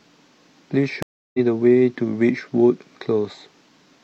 Please Show The Way to Ridgewood Close